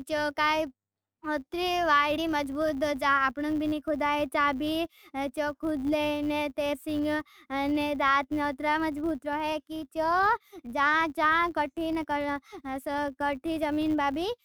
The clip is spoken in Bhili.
चो। काई मत्री वाईडी मजबूद जा अपनों भी नहीं खुदाई चाबी चो। काई मत्री वाईडी मजबूद जा अपनों भी नहीं खुदाई चाबी चो खुद लेने ते सीम घास खोदनो मे मजबूत रहओ। जो झा झा ऐसि काठी जमीद मा भी